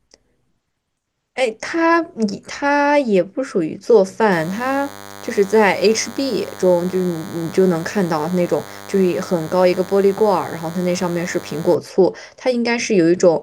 哎，它你他也不属于做饭，它就是在 HB 中，就是你你就能看到那种就是一很高一个玻璃罐儿，然后它那上面是苹果醋，它应该是有一种